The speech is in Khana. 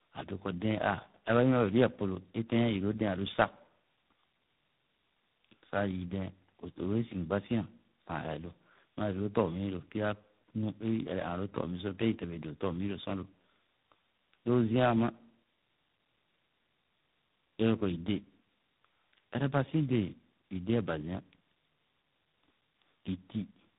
ā'dōō kɔ deēn ā, eba nu a'bēē lu i'apolo, é teen a'é éé lóó deén a'lu sāz sah ayii deen. o'bee sin̄g ba si'ā, kpān e'lō. nu ra'lo lōō tōrmü lo. pya nu é i ere aan̄ lōō zia ama, éé kɔ i'dé, ereba si déé i dé aba zia, it